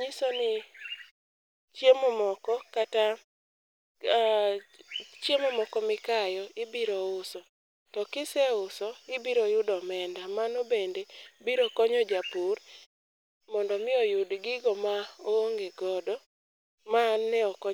nyiso ni chiemo moko kata chiemo moko mikayo ibiro uso, to kiseuso, ibiro yudo omenda. Mano bende biro konyo japur mondo omi oyud gigo ma oonge godo ma ne ok